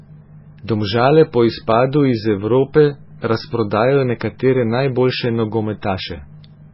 Domžale po izpadu iz Evrope razprodajajo nekatere najboljše nogometaše.